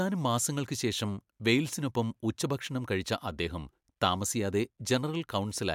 ഏതാനും മാസങ്ങൾക്ക് ശേഷം വെയിൽസിനൊപ്പം ഉച്ചഭക്ഷണം കഴിച്ച അദ്ദേഹം താമസിയാതെ ജനറൽ കൗൺസലായി